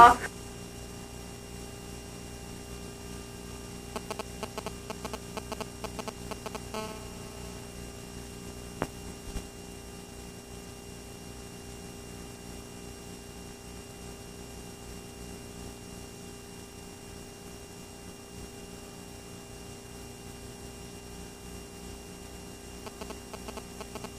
off.